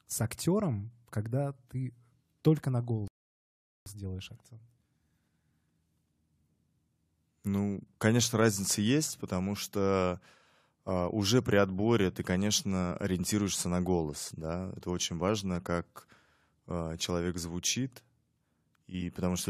с актером, когда ты только на голос делаешь акцент? Ну, конечно, разница есть, потому что Uh, уже при отборе ты, конечно, ориентируешься на голос, да, это очень важно, как Э, человек звучит, и потому что